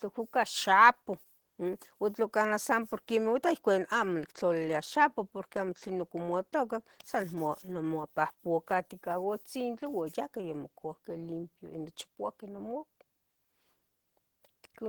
tlahco ica xapoh, uhm, ua tlana sanpor, quemeh ihquiu amo nictlalilia xapoh porque amo tlen onoconmatocac san, nimoa, nimoapahpatica ica utzintli ua yacah yomocauque limpio yochipuaqueh nomaua, ihcon